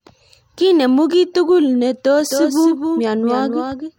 Kinemu kiy tugul ne to sipu mianwogik